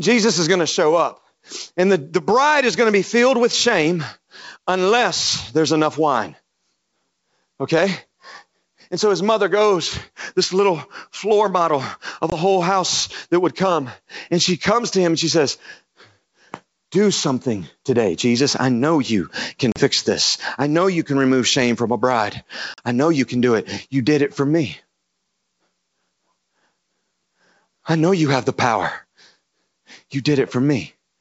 Jesus is going to show up and the, the bride is going to be filled with shame unless there's enough wine. Okay? And so his mother goes, this little floor model of whole house that would come. And she comes to him and she says, do something today, Jesus. I know you can fix this. I know you can remove shame from a bride. I know you can do it. You did it for me. I know you have the power. You did it for me.